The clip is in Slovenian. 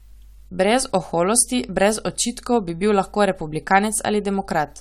Brez oholosti, brez očitkov bi bil lahko republikanec ali demokrat.